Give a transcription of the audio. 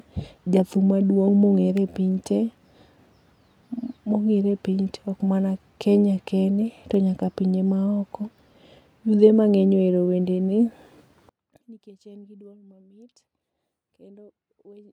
jathum maduong' monge're pi te, monge're piny te ok mana Kenya kende to nyaka pinje maoko, yuthe mange'ny ohero wendene nikech en gi duol mamit kendo